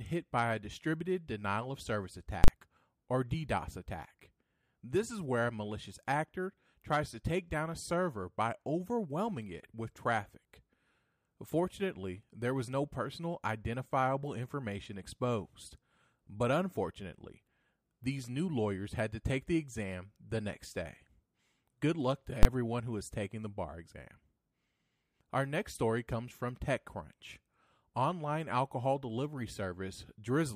hit by a distributed denial of service attack, or DDoS attack. This is where a malicious actor tries to take down a server by overwhelming it with traffic. Fortunately, there was no personal identifiable information exposed. But unfortunately, these new lawyers had to take the exam the next day. Good luck to everyone who is taking the bar exam. Our next story comes from TechCrunch. Online alcohol delivery service Drizly